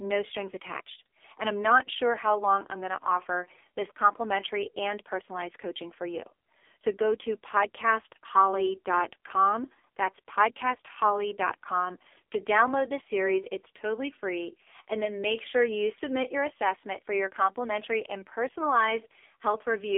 no strings attached. And I'm not sure how long I'm going to offer this complimentary and personalized coaching for you. So go to podcastholly.com that's podcastholly.com to download the series. It's totally free. And then make sure you submit your assessment for your complimentary and personalized health review